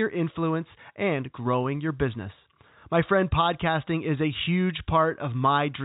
your influence and growing your business. My friend, podcasting is a huge part of my